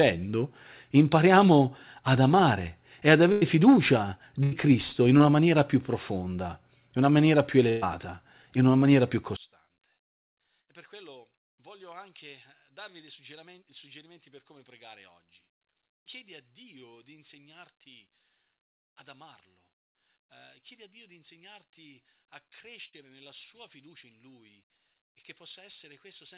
facendo impariamo ad amare e ad avere fiducia di Cristo in una maniera più profonda, in una maniera più elevata, in una maniera più costante. E per quello voglio anche darvi dei suggerimenti, suggerimenti per come pregare oggi. Chiedi a Dio di insegnarti ad amarlo, Uh, chiedi a Dio di insegnarti a crescere nella sua fiducia in Lui e che possa essere questo sempre